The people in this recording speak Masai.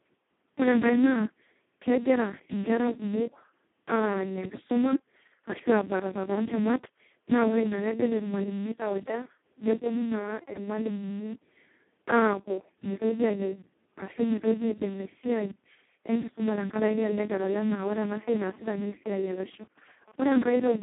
Ore enkae naa kegira enkera kumok aany enkisuma, ashu aabatata too nkemat naa ore ina kegil ilmalimuni tauja neponu naa ilmalimuni aaku mitoki aidim easiai enkisuma tenkaraki kelelek edol enaa ore siai naasitai naa esiai epesho. Ore